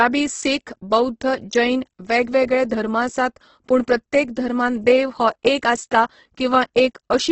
सीख बौद्ध जैन वेगवेगळे धर्म आसात पूण प्रत्येक धर्मान देव हो एक आसता किंवा एक अशीं